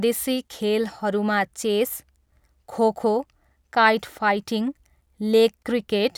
स्वदेशी खेलहरूमा chess, kho kho, kite fighting, leg cricket,